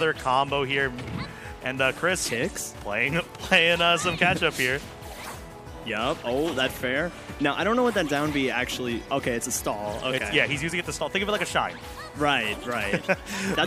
combo here, and uh, Chris Kicks? playing playing uh, some catch up here. Yup. Oh, that fair. Now, I don't know what that down B actually... Okay, it's a stall. Okay. It's, yeah, he's using it to stall. Think of it like a shine. Right, right. That's